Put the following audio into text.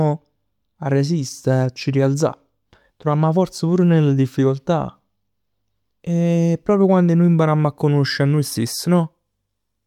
a resiste, a ci rialzà. Truvamm 'a forza pure nelle difficoltà. E proprio quann nuje imparamm a conosc a nuje stess no?